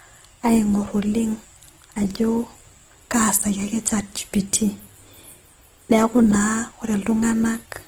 aigor oleng ajo kaasaki ake chat gpt neeku naa ore iltung'anak